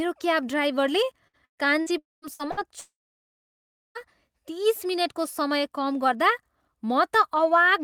मेरो क्याब ड्राइभरले काञ्चिपुरमसम्म तिस मिनेटको समय कम गर्दा म त अवाक